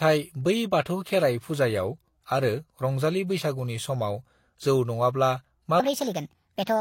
नाथाय बै बाथौ खेराय फुजायाव आरो रंजालि बैसागुनि समाव जौ नङाब्ला माब्रै सोलिगोन बेथ